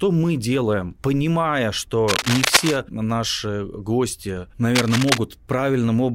мы делаем, понимая, что не все наши гости, наверное, могут правильным